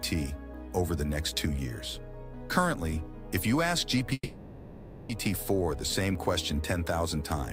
over the next two years. Currently, if you ask GPT-4 the same question 10,000 times,